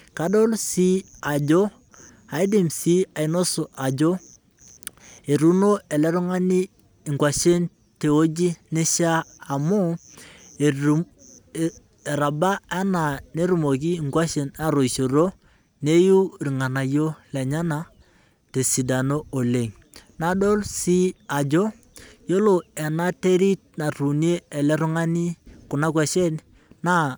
Kadol sii ajo, aidim sii ainosu ajo etuuno ele tungani inkwashen tewueji neishiaa amu etu, etaba anaa netum inkwashen atoishoto, neiu irnganayio lenyenak . Ndol sii ajo ore ena terit natuunie ele tungani kuna kwashen naa